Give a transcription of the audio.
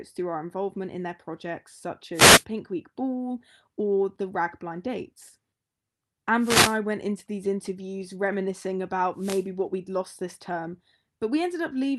through our involvement in their projects, such as the Pink Week Ball or the Rag Blind Dates. Amber and I went into these interviews reminiscing about maybe what we'd lost this term, but we ended up